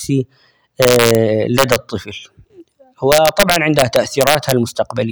لدى الطفل وطبعا عندها تأثيراتها المستقبلية.